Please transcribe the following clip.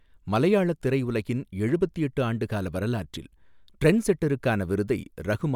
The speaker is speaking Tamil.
மலையாளத் திரையுலகின் எழுபத்து எட்டு ஆண்டுக்கால வரலாற்றில், ட்ரெண்ட்செட்டருக்கான விருதை ரஹ்மான்